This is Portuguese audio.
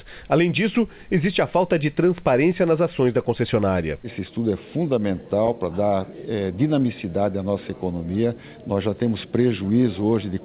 Além disso, existe a falta de transparência nas ações da concessionária. Esse estudo é fundamental para dar é, dinamicidade à nossa economia. Nós já temos prejuízo hoje de